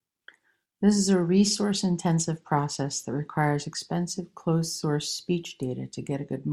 This is a resource-intensive process that requires expensive closed-source speech data to get a good